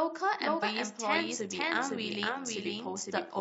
local employees tend to be unwilling to be posted